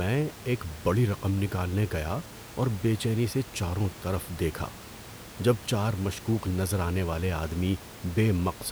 میں ایک بڑی رقم نکالنے گیا اور بے چینی سے چاروں طرف دیکھا جب چار مشکوک نظر آنے والے آدمی بے مقصد